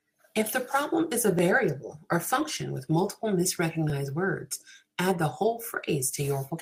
If the problem is a variable or function with multiple misrecognized words, add the whole phrase to your